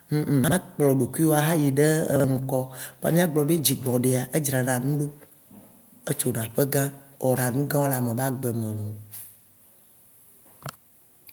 oun oun ma kplɔ ɖokuiwò axa yi ɖe eŋkɔ o. Kpoa mìa gblɔ be dzigbɔ̃ɖia edzrana nu ɖo, etsuna aƒegã, wɔna nu gãwo le ame be agbe me looo..